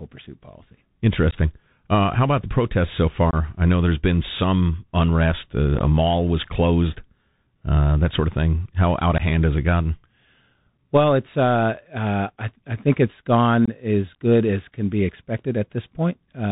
pursuit policy. Interesting. Uh, how about the protests so far? I know there's been some unrest. Uh, a mall was closed, uh, that sort of thing. How out of hand has it gotten? Well, it's uh, uh, I, th- I, think it's gone as good as can be expected at this point.